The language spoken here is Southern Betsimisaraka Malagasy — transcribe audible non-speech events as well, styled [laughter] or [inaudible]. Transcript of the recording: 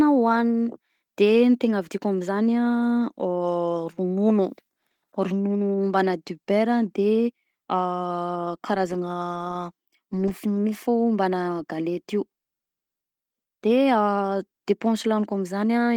hoagnina de ny tegna vidiko am'zany a [hesitation] ronono, ronono mbana du beurre de [hesitation] karazana [hesitation] mofomofo mbana galety io de a depense lagniko amin'izany a